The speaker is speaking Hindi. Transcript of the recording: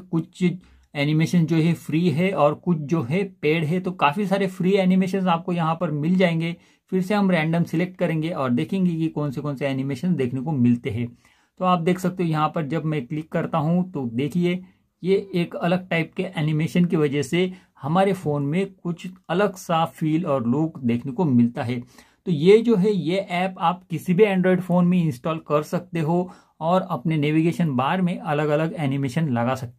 कुछ एनिमेशन जो है फ्री है और कुछ जो है पेड है तो काफ़ी सारे फ्री एनिमेशन आपको यहाँ पर मिल जाएंगे फिर से हम रैंडम सिलेक्ट करेंगे और देखेंगे कि कौन से कौन से एनिमेशन देखने को मिलते हैं तो आप देख सकते हो यहाँ पर जब मैं क्लिक करता हूँ तो देखिए ये एक अलग टाइप के एनिमेशन की वजह से हमारे फ़ोन में कुछ अलग सा फील और लुक देखने को मिलता है तो ये जो है ये ऐप आप किसी भी एंड्रॉयड फ़ोन में इंस्टॉल कर सकते हो और अपने नेविगेशन बार में अलग अलग एनिमेशन लगा सकते